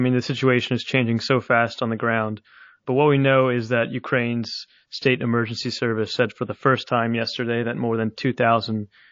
mean, the situation is changing so fast on the ground. But what we know is that Ukraine's state emergency service said for the first time yesterday that more than 2,000